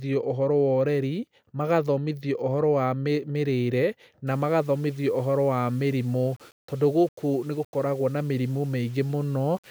ũhoro wa ũreri magathomithio ũhoro wa mĩrĩre na magathomithio ũhoro wa mĩrimũ tondũ gũkũ nĩ gũkoragwo na mĩrimũ mĩingĩ mũno